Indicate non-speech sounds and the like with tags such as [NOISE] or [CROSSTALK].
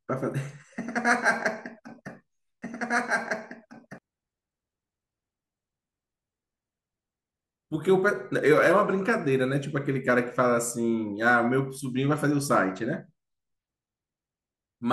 Pra fazer. [LAUGHS] Porque o pe- eu- é uma brincadeira, né? Tipo aquele cara que fala assim, ah, meu sobrinho vai fazer o site, né?